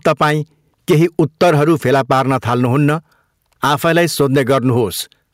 तपाईँ केही उत्तरहरू फेला पार्न थाल्नु हुन्न, आफैलाई सोध्ने गर्नुहोस्